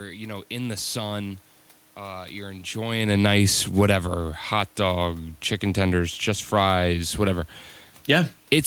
you know in the sun, uh, you're enjoying a nice whatever hot dog, chicken tenders, just fries, whatever. Yeah, it's